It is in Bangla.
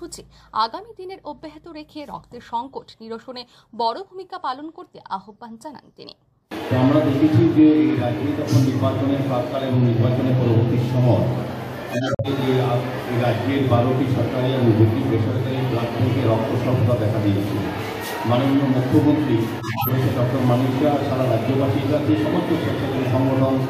আগামী দিনের অব্যাহত রেখে রক্তের সংকট নিরসনে বড় ভূমিকা পালন করতে আহ্বান জানান তিনি আমরা দেখেছি যে এই রাজ্যে তখন নির্বাচনের সরকার এবং নির্বাচনের পরবর্তী সময় এই রাজ্যের বারোটি সরকারি এবং দুটি বেসরকারি প্ল্যাটফর্মে রক্ত দেখা দিয়েছিল মাননীয় মুখ্যমন্ত্রী প্রফেসর ডক্টর মানিক সারা রাজ্যবাসীর কাছে সমস্ত স্বেচ্ছাসেবী সংগঠন